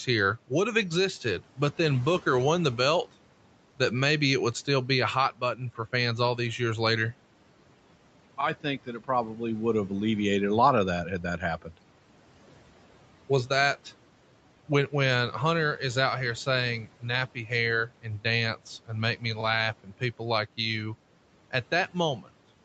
here would have existed, but then Booker won the belt, that maybe it would still be a hot button for fans all these years later? I think that it probably would have alleviated a lot of that had that happened. Was that when when Hunter is out here saying nappy hair and dance and make me laugh and people like you, at that moment,